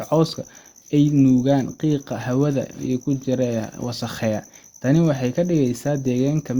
cawska ay nuugaan qiiqa hawada ku jira ee wasakheeya. Tani waxay ka dhigaysaa deegaanka